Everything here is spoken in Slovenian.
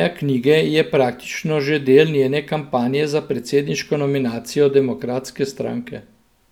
knjige je praktično že del njene kampanje za predsedniško nominacijo demokratske stranke.